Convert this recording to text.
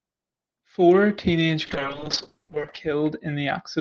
Four teenage girls were killed in the accident.